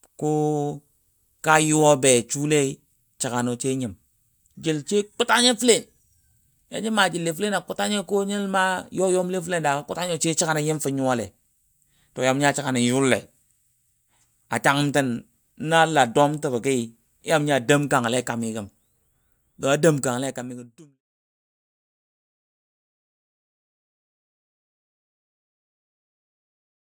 ko ka yuwa be sulei səgano she nyim tʊn kʊta naja ma jəlle fəlen akʊta nyo sai səgana nyim, to yamʊ nya səgano yʊl le a tanəm təm la dɔm tebə gɨɨ na dəm kale a kami gɔ gəm dʊmle nyo dʊmle nyo, to nəbni bə yəba ma lɔi ko bə daa dʊm le yamʊ nya bə kəla kena we